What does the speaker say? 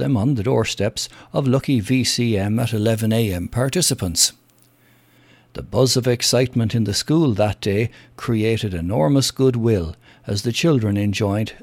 them on the doorsteps of lucky VCM at 11am participants. The buzz of excitement in the school that day created enormous goodwill as the children enjoyed